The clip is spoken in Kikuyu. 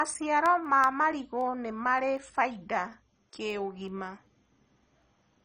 maciaro ma marigu nĩmari baida kĩũgima